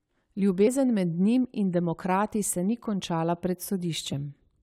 Ljubezen med njim in demokrati se ni končala pred sodiščem.